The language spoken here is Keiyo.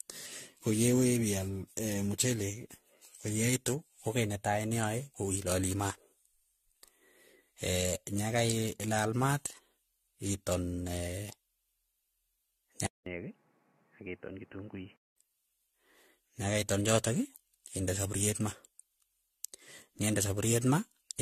ko yewe ipial mchelek, ko yeitu ko kei netai niyae ko ilali maat, nyakailaal maat, iton nyanyek akiton kitunguik, nyakaiton chotok, inde sapuriet maa, nyende sapuriet ma,